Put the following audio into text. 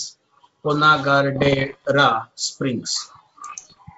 Konagaderra Springs.